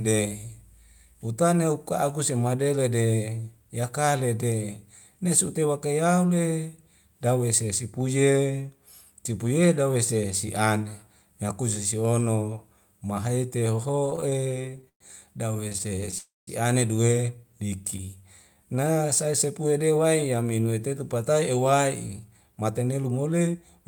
de utane wa uka akusemadele de yakale de nesu ute waka yaule dawese sese puye sipuye dawese si ane meakuse sihono mahete hoho'e dawese esi ane duwe liki na sae sepue de waeya minue tetu patae e'wa'i matanelu mole